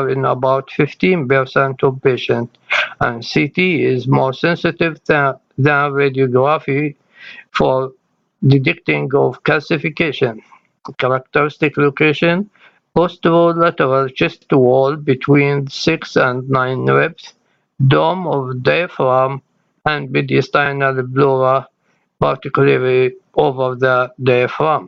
in about 15% of patients, and CT is more sensitive than, than radiography for detecting of calcification. Characteristic location, posterolateral chest wall between 6 and 9 reps, Dome of diaphragm and mediastinal pleura particularly over the diaphragm.